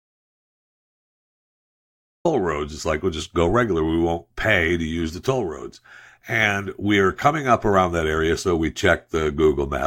times toll roads. It's like we'll just go regular. We won't pay to use the toll roads. And we are coming up around that area, so we check the Google Maps,